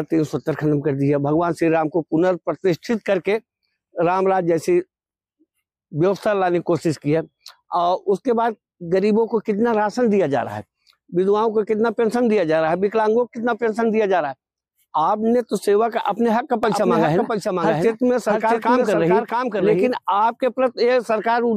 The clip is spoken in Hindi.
तीन सौ खत्म कर दिया भगवान श्री राम को पुनर्प्रतिष्ठित करके रामराज जैसी व्यवस्था लाने की कोशिश की है और उसके बाद गरीबों को कितना राशन दिया जा रहा है विधवाओं को कितना पेंशन दिया जा रहा है विकलांगों को कितना पेंशन दिया जा रहा है आपने तो सेवा का अपने हक का पैसा मांगा है ना हर क्षेत्र में सरकार काम कर रही लेकिन आपके प्रति ये सरकार